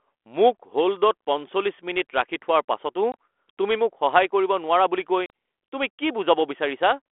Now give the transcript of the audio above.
মোক হ'ল্ডত ৪৫ মিনিট ৰাখি থোৱাৰ পাছতো তুমি মোক সহায় কৰিব নোৱাৰা বুলি কৈ তুমি কি বুজাব বিচাৰিছা?